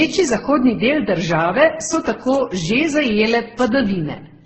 Večji zahodni del države so tako že zajele padavine.